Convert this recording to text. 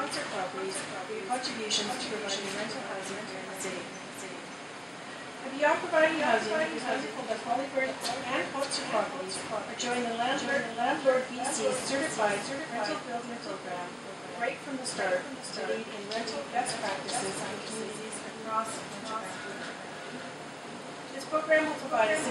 and Concert Properties for your contributions to providing rental housing here in the city. And beyond providing housing, it is wonderful that Hollyburn and Concert Properties are joining the Landlord, Landlord BC's Certified Rental Building Program right from the start to lead in rental best practices in communities across Metro Vancouver. This program